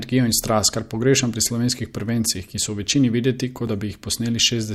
energijo in strast, kar pogrešam pri slovenskih prvencih, ki so v večini videti, kot bi jih posneli